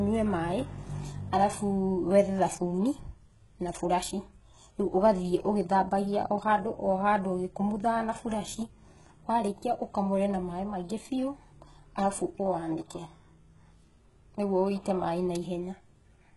ũnyue maĩ, alafu wethe thabuni na buraciĩ. Ũgathiĩ ũgĩthambagia o handũ o handũ ũgĩkumuthaga na buraciĩ. Warĩkia ũkamũre na maĩ maingĩ biũ, alafu ũwanĩke nĩguo wĩite maĩ naihenya.